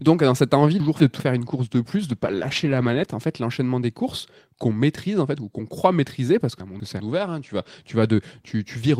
Donc dans cette envie de toujours faire une course de plus, de pas lâcher la manette, en fait l'enchaînement des courses qu'on maîtrise en fait ou qu'on croit maîtriser parce que c'est un monde ouvert, hein, tu vas, tu vas de, tu, tu